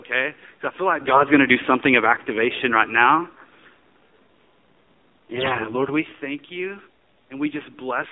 okay? Because I feel like God's going to do something of activation right now. Yeah, Lord, we thank you and we just bless